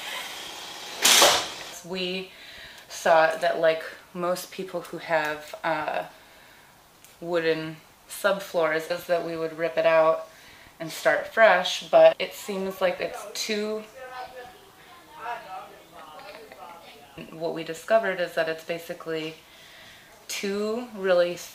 We saw that like most people who have uh, wooden subfloors is that we would rip it out and start fresh, but it seems like it's too... What we discovered is that it's basically two really